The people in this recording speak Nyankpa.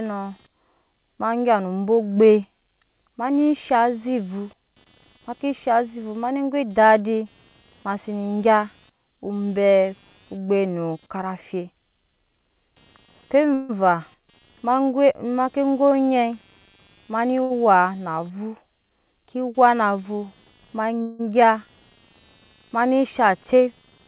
nɔ ma gya no obogbe mani shaŋ azivu make ne go edaadi mase ne gyaa obai ogbe no karafui ke vaa ma goi meke goi onyɛi ma ne waa na avu ma ke wa na avu ma na avu ma ke waa na avu ma gya ma ne sha acei